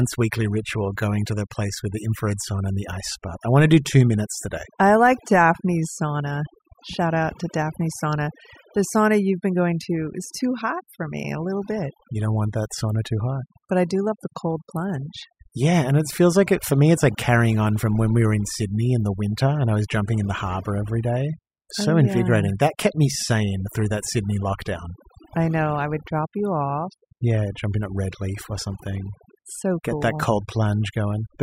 once weekly ritual going to the place with the infrared sauna and the ice bath. I want to do two minutes today. I like Daphne's sauna. Shout out to Daphne's sauna. The sauna you've been going to is too hot for me, a little bit. You don't want that sauna too hot. But I do love the cold plunge. Yeah, and it feels like it for me. It's like carrying on from when we were in Sydney in the winter, and I was jumping in the harbour every day. So oh, invigorating. Yeah. That kept me sane through that Sydney lockdown. I know. I would drop you off. Yeah, jumping at Red Leaf or something. So cool. Get that cold plunge going.